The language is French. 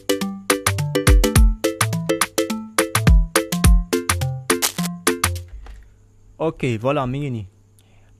Ok, voilà, mini.